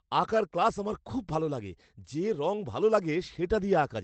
আঁকার ক্লাস আমার খুব ভালো লাগে। যে রঙ ভালো লাগে সেটা দিয়ে আঁকা